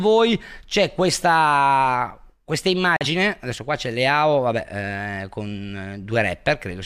voi. C'è questa questa immagine, adesso qua c'è Leao, vabbè, eh, con eh, due rapper, credo